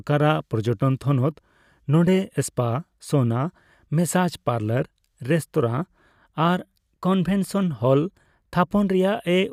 ᱥᱚᱨᱠᱟᱨᱟᱜ ᱯᱚᱨᱡᱚᱴᱚᱱ ᱛᱷᱚᱱᱚᱛ ᱱᱚᱸᱰᱮ spa, sauna, massage parlour, restaurant ᱟᱨ ᱠᱚᱱᱵᱷᱮᱱᱥᱚᱱ ᱦᱚᱞ ᱛᱷᱟᱯᱚᱱ ᱨᱮᱭᱟᱜᱼᱮ